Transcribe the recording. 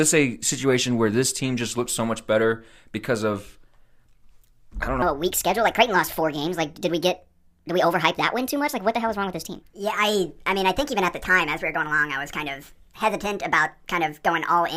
this a situation where this team just looked so much better because of I don't know a weak schedule? Like Creighton lost four games. Like did we get did we overhype that win too much? Like what the hell is wrong with this team? Yeah, I I mean I think even at the time as we were going along, I was kind of hesitant about kind of going all